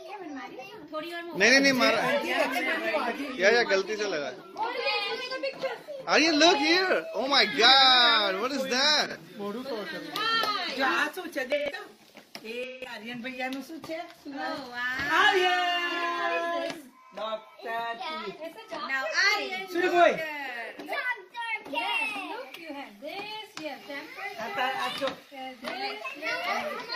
नहीं नहीं नहीं मारा या या गलती से लगा Arya, look here. Oh my god, what is that? Hey, Aryan bhaiya mein શું છે? Oh wow. Aryan. Doctor. It's a doctor. Now Aryan. Suri boy. Doctor K. Yes, look, you have this, you have temper. Ata acho.